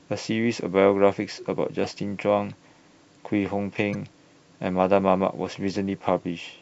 A series of biographies about Justin Zhuang Kwek Hong Png and Mardan Mamat was recently published